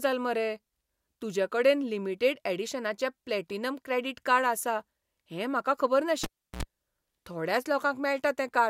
गजाल मरे! तुजे कडेन लिमिटेड ऍडिशनाचें प्लॅटिनम क्रॅडीट कार्ड आसा हें म्हाका खबर नाशिल्लें. थोड्याच लोकांक मेळटा तें कार्ड.